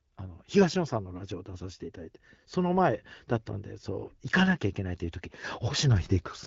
あの東野さんのラジオを出させていただいてその前だったんでそう行かなきゃいけないという時星野秀彦さ